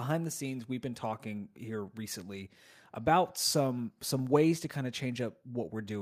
behind the scenes, we've been talking here recently about some some ways to kind of change up what we're